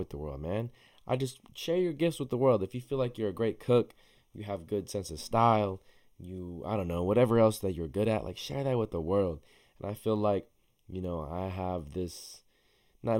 with the world, man. I just share your gifts with the world. If you feel like you're a great cook, you have good sense of style, you I don't know, whatever else that you're good at, like share that with the world. And I feel like, you know, I have this not